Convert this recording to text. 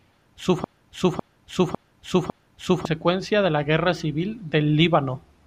Su consecuencia de la guerra civil del Líbano.